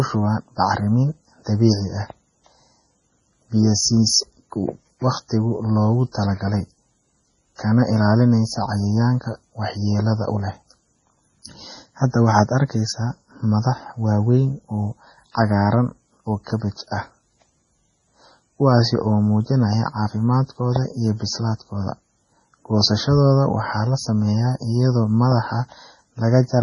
shubeen bacriminta dabiiciga ah, biyaysiyeen wakhtigii loogu talagalay, kana ilaalineysa cayayaanka waxyeelada leh. Hadda, waxaad arkaysaa madax waaweyn oo cagaaran oo kaabash ah, kuwaas oo muujinaya caafimaadkooda iyo bislaatkooda. Goosashada waxaa la sameeyaa iyadoo madaxa laga